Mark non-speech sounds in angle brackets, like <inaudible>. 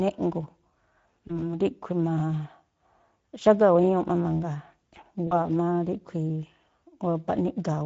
jnéꞌngo̱o̱, <hesitation> ríꞌkhui̱ <hesitation> xágáa̱ wéñuuꞌ má mangaa, wáa̱ má ríꞌkhui̱ wabaꞌ niꞌga̱a̱